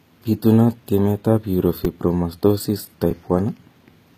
Pitunat tyemet ap eurofibromatosis type 1?